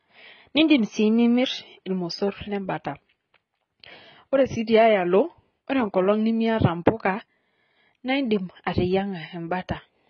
Idiim sii nimiir ilmosoor le mbaata. Ore sii teayaloo ore nkolong' nimieta mbukaa naa idiim ateyaang'a mbaata.